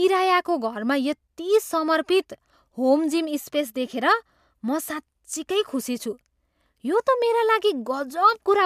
किरायाको घरमा यति समर्पित होम जिम स्पेस देखेर म साँच्चिकै खुसी छु, यो त मेरा लागि गजब कुरा